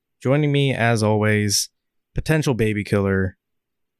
Joining me, as always, potential baby killer,